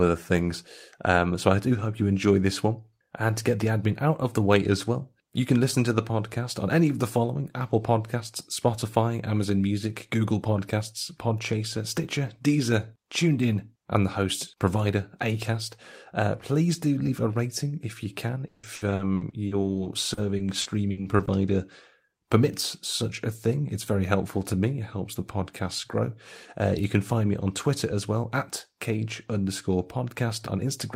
other things. Um, so I do hope you enjoy this one. And to get the admin out of the way as well, you can listen to the podcast on any of the following Apple Podcasts, Spotify, Amazon Music, Google Podcasts, Podchaser, Stitcher, Deezer, TuneIn, and the host provider, ACAST. Uh, please do leave a rating if you can, if um, your serving streaming provider permits such a thing. It's very helpful to me. It helps the podcast grow. Uh, you can find me on Twitter as well at cage underscore podcast, on Instagram